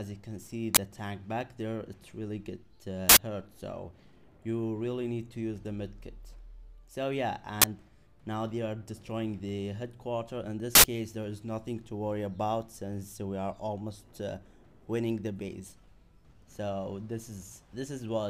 as you can see the tank back there it's really get uh, hurt so you really need to use the medkit so yeah and now they are destroying the headquarters. In this case, there is nothing to worry about since we are almost uh, winning the base. So this is this is was